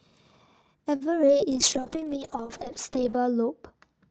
Everette IS dropping Me off At Stable Loop